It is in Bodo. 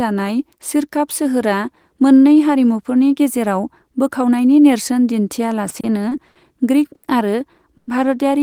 सिरकाप सोहोरा मोन्नै हारिमुफोरनि गेजेराव बोखावनायनि नेरसोन दिन्थिया लासेनो ग्रिक आरो भारतयारि